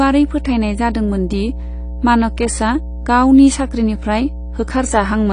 गुवारै फोथायनाय जादोंमोन दि मानेकश'आ गावनि साख्रिनिफ्राय होखार जाहांमोन।